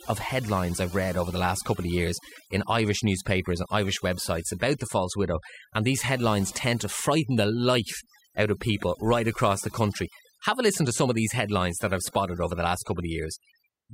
of headlines I've read over the last couple of years in Irish newspapers and Irish websites about The False Widow. And these headlines tend to frighten the life out of people right across the country. Have a listen to some of these headlines that I've spotted over the last couple of years.